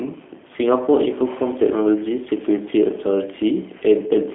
Singapore Infocomm Technology Security Authority and